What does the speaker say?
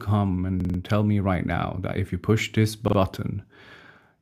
come and tell me right now that if you push this button,